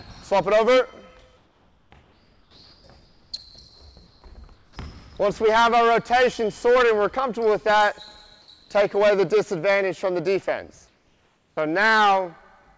Swap it over. Once we have our rotation sorted and we're comfortable with that, take away the disadvantage from the defense. So now,